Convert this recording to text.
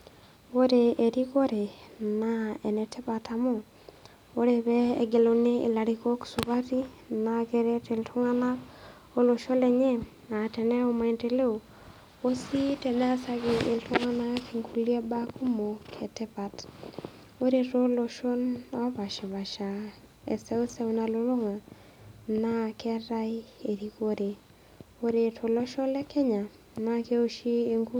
Ore erikore, naa enetipat amu ore pee egeluni ilarikok supati naa keret iltung'ana olosho lenye a teneyau maendeleo osii teneasaki iltung'ana ingulie baa kumok etipat. Ore toloshon opaashipaasha e seuseu nalulung'a naa keatai erikore. Ore tolosho le Kenya, naa keoshi engukuo